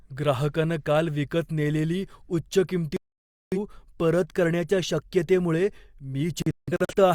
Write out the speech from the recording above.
ग्राहकानं काल विकत नेलेली उच्च किंमतीची परत करण्याच्या शक्यतेमुळे मी चिंताग्रस्त